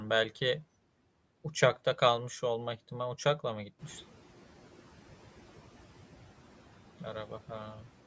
belki uçakta kalmış olma ihtimali uçakla mı gitmiş araba ha.